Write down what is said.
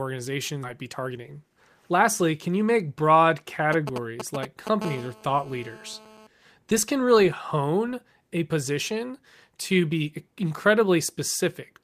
organizations might be targeting. Lastly, can you make broad categories like companies or thought leaders? This can really hone a position to be incredibly specific